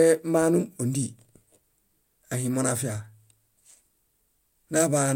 manum óndii: ahimonafia